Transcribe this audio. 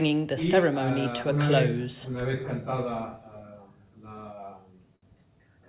bringing the ceremony eh, to a close.